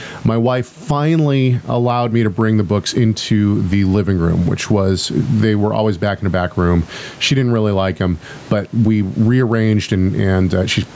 my wife finally allowed me to bring the books into the living room, which was they were always back in the back room. She didn't really like them, but we rearranged and and uh, she's